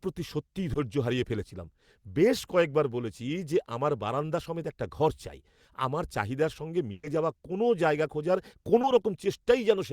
প্রতি সত্যিই ধৈর্য হারিয়ে ফেলেছিলাম। বেশ কয়েকবার বলেছি যে আমার বারান্দা সমেত একটা ঘর চাই। আমার চাহিদার সঙ্গে মিলে যাওয়া কোনও জায়গা খোঁজার কোনওরকম চেষ্টাই যেন সে